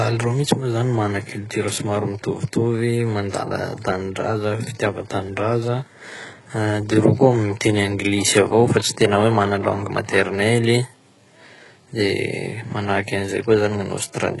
ireo mihtsy ma zany mana culture somary mitovitovy, mandala tanindraza, fitiava-tanindraza, de reo koa miteny anglisy avao fa tsy tena hoe mana langue maternelle i, de manahaky an'izay koa zany gnan'Australie.